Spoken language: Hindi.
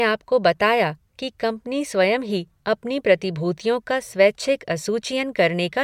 आपको बताया कि कंपनी स्वयं ही अपनी प्रतिभूतियों का स्वैछिक असूचीयन करने का